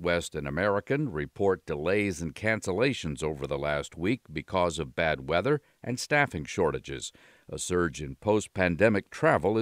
and American, report delays and cancellations over the last week because of bad weather and staffing shortages. A surge in post pandemic travel